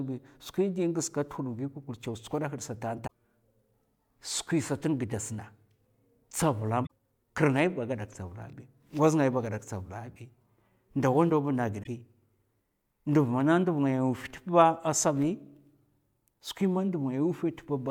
bi, skwin di ngaska t'hud nvi kulkul chaw tskwada hda satan nta skwi sat ngdas na tsavul kir ngay ba gadak tsavul bi, ngoz ngai ba gadak tsavuk abi. ndawa ndaw na giɗ nhè. Nduv mana nduv ngaya wuf tp ba asa bi, skwi man nduv ngaya wuf tp ba